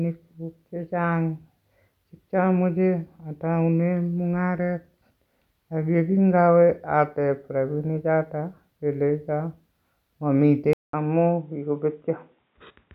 rapiinikchu chechang chikiomoche atoune mung'aret ak yekinkawe atep rapiinichoto kelecho momite amu kikobetyo.